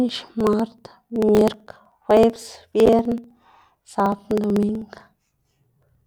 mart, mierk, juebs, biern, sabd, ndoming.